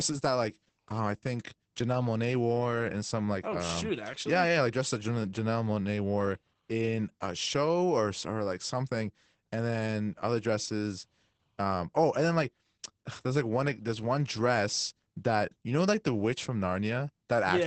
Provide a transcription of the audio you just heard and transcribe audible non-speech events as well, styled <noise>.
dresses that like oh I think Janelle Monáe wore and some like oh um, shoot actually yeah yeah like dresses that Jan- Janelle Monáe wore in a show or or like something and then other dresses um oh and then like <sighs> there's like one there's one dress that you know like the witch from Narnia that